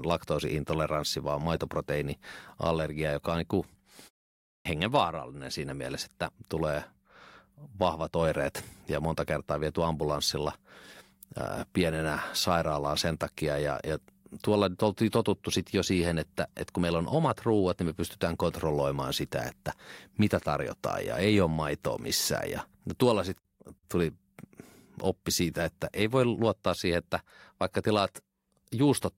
laktoosiintoleranssi, vaan maitoproteiiniallergia, joka on niin hengenvaarallinen siinä mielessä, että tulee vahvat oireet ja monta kertaa viety ambulanssilla ää, pienenä sairaalaan sen takia. Ja, ja tuolla nyt oltiin totuttu sitten jo siihen, että, että kun meillä on omat ruuat, niin me pystytään kontrolloimaan sitä, että mitä tarjotaan ja ei ole maitoa missään. Ja, no tuolla sitten tuli oppi siitä, että ei voi luottaa siihen, että vaikka tilaat juustottoman